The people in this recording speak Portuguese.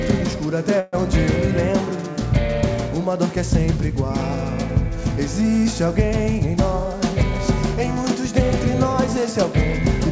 tudo escuro até onde eu me lembro. Uma dor que é sempre igual. Existe alguém em nós, em muitos dentre nós, esse alguém.